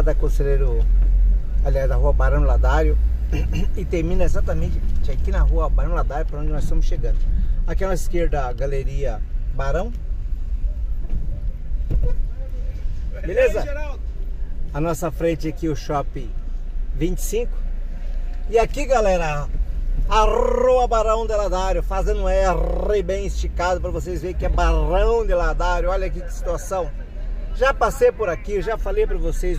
da Conselheiro, aliás, da Rua Barão Ladário. E termina exatamente aqui na Rua Barão Ladário, para onde nós estamos chegando. Aqui à nossa esquerda a Galeria Barão. Beleza? a nossa frente aqui o Shopping 25. E aqui, galera, a Rua Barão de Ladário, fazendo um R bem esticado para vocês verem que é Barão de Ladário. Olha aqui que situação. Já passei por aqui, já falei para vocês